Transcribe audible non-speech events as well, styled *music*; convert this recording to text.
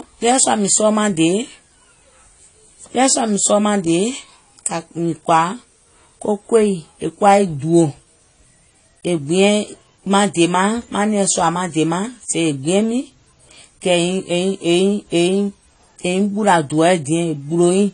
Ɗeweɛ̀ sua mìŋ sɔɔ maŋ dèè, ɗeweɛ̀ sua mìŋ sɔɔ maŋ dèè, mìŋ kɔ̀à kòyiì, è kuwa dùò, è gbiɛ maŋ dèè maŋ, manɛ̀ŋ sòà maŋ dèè maŋ *unintelligible* kɛ̀ èiŋ ɓùlà dùòɛ diɛŋ, è ɓùlòiŋ,